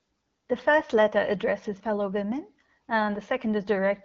The first letter addresses fellow women, and the second is directed